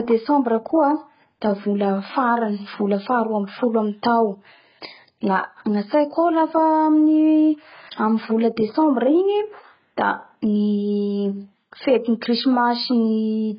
desembra koa da vola farany vola faha roamby folo amy tao la gnatsaiko lafa amy vola desembra igny da ny fetiny krisy masy sy ny